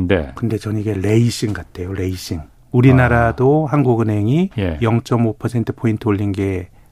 근데 전 이게 레이싱 같대요, 레이싱. 우리나라도 아. 한국은행이 예. 0.5%포인트 올린 게